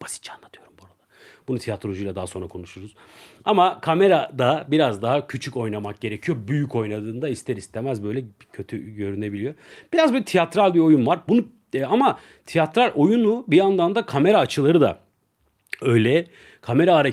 basitçe anlatıyorum bu arada. Bunu tiyatrocuyla daha sonra konuşuruz. Ama kamerada biraz daha küçük oynamak gerekiyor. Büyük oynadığında ister istemez böyle kötü görünebiliyor. Biraz böyle tiyatral bir oyun var. Bunu e, ama tiyatral oyunu bir yandan da kamera açıları da öyle. Kamera